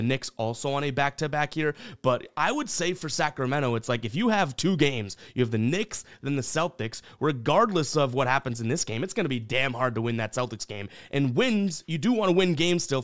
Knicks also on a back to back here. But I would say for Sacramento, it's like if you have two games, you have the Knicks, then the Celtics, regardless of what happens in this game, it's going to be damn hard to win that Celtics game. And wins, you do want to win games still